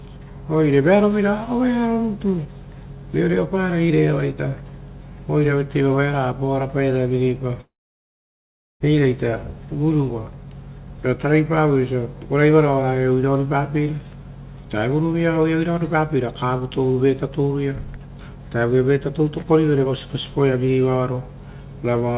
Oire vearo vira ovaia ro rutu, reoreopara ita eira iava iria ita vaera pa oira vateivaita varoia. eira vuruva uva taraipavie vo raivaroia oaraia oira oripapeira. Ovutaro vaia oira oripapeira vo tarovu toaroia, ovu taroviia vetatouri tokorivere va o vigei vo siposipoa roia ravoa